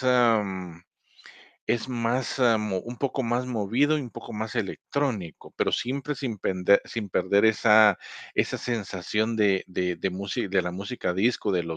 am, es más, ah, mo un poco más movido y un poco más electrónico, pero siempre sin pende sin perder esa esa sensación de de de musi de la música disco, de los